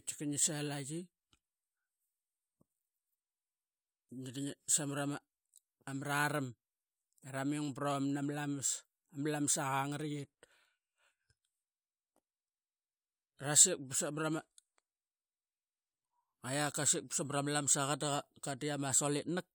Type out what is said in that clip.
tika ngi selai samara ma raram eraming brom na malamas ama lamasaqa arias. Rasik ba savarama, qua iak qasik ba samarama lamasaqa da qa dit ama sol itnak.